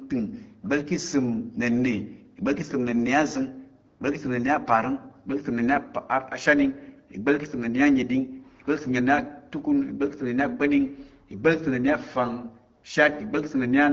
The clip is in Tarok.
ìgbá̱l ka̱ ìsəm nnəna̱, ìgbá̱l ka̱ ìsəm nnəna̱ azəng, ìgbá̱l ka̱ ìsəm nnəna̱ apar, ìgbá̱l ka̱ ìsəm nnəna̱ shat, ìgbá̱l ka̱ ìsəm nnəna̱ anəɗing, ìgbá̱l ka̱ ìsəm nnəna̱ atukun, ìgbá̱l ka̱ ìsəm nnəna̱ akpa̱ɗing, ìgbá̱l ka̱ ìsəm nnəna̱ afangshat, ìgbá̱l ka̱